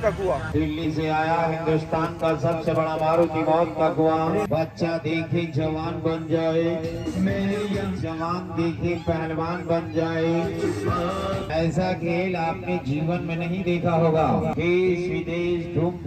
का कुआ दिल्ली से आया हिंदुस्तान का सबसे बड़ा की मौत का बच्चा देखे जवान बन जाए जवान देखे पहलवान बन जाए ऐसा खेल आपने जीवन में नहीं देखा होगा देश विदेश धूम